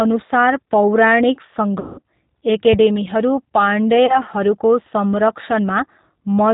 पौराणिक सङ्गम, एकेडेमीहरू पाण्ड्यहरूको संरक्षणमा